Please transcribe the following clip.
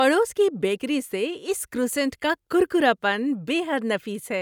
پڑوس کی بیکری سے اس کروسینٹ کا کرکراپن بے حد نفیس ہے۔